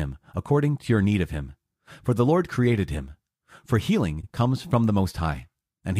him, according to your need of him. For the Lord created him, for healing comes from the Most High, and he